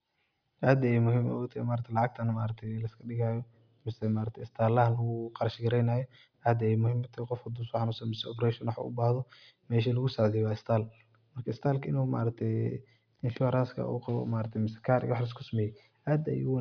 Aad ayey muhiim utahay lacagtan maaragte laiskadhigayo oo sida maaragte istalaha luguqarshgareynayo aad ayey muhiim utahay qof hadu soxanunsado ama operation ubahdo mesha lugusacideyo wa istal marka istal inu maaragte insurance uu qawo maaragte mise karka iyo waxas losameye aad ayey